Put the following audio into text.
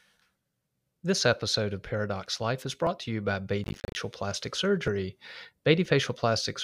This episode of Paradox Life is brought to you by Beatty Facial Plastic Surgery. Beatty Facial Plastic